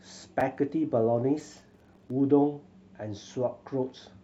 Spaghetti Bolognese Udon and Sauerkraut